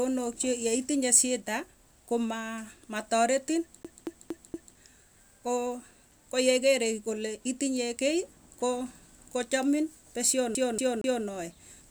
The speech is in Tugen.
choronok che yeitinye shida komaa matoretin koyekere kole itinye kiiy kochomin pesyonoe.